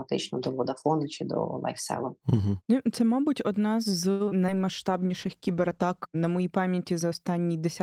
автоматично до Vodafone чи до лайфселу ну, Угу. Це, мабуть, одна з наймасштабніших кібератак на моїй пам'яті за останні